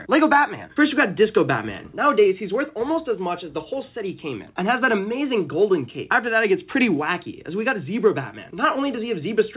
Lego Batman. First we've got Disco Batman. Nowadays, he's worth almost as much as the whole set he came in, and has that amazing golden cape. After that, it gets pretty wacky, as we got Zebra Batman. Not only does he have zebra